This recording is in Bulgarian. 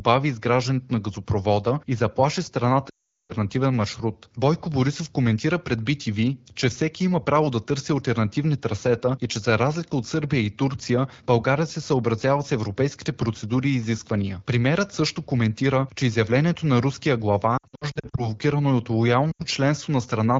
бави изграждането на газопровода и заплаши страната альтернативен маршрут. Бойко Борисов коментира пред BTV, че всеки има право да търси альтернативни трасета и че за разлика от Сърбия и Турция, България се съобразява с европейските процедури процедури и изисквания. Примерът също коментира, че изявлението на руския глава може да е провокирано и от лоялното членство на страната